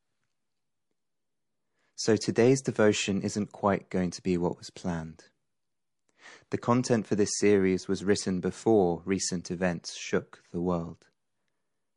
So today's devotion isn't quite going to be what was planned. The content for this series was written before recent events shook the world.